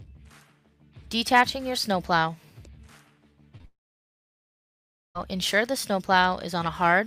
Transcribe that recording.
Detaching your snowplow. ensure the snowplow is on a hard,